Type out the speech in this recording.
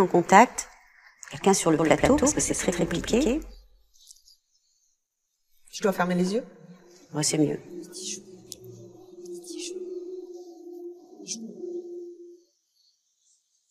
en contact, quelqu'un sur le plateau, parce que c'est très compliqué. Je dois fermer les yeux Moi, C'est mieux.